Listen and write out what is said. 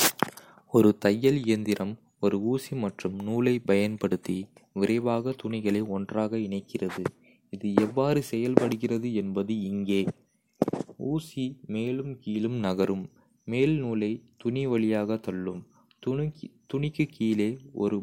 ஒரு தையல் இயந்திரம் ஒரு ஊசி மற்றும் நூலைப் பயன்படுத்தி விரைவாக துணிகளை ஒன்றாக இணைக்கிறது. இது எவ்வாறு செயல்படுகிறது என்பது இங்கே. ஊசி மேலும் கீழும் நகரும், மேல் நூலை துணி வழியாக தள்ளும். துணிக்கு கீழே, ஒரு